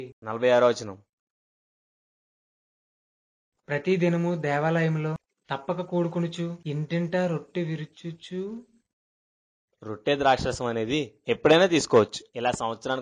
నలభై ఆరో వచనం ప్రతి దినము దేవాలయంలో తప్పక కూడుకునుచు ఇంటింటా రొట్టె విరుచుచు రొట్టె ద్రాక్షరసం అనేది ఎప్పుడైనా తీసుకోవచ్చు ఇలా సంవత్సరానికి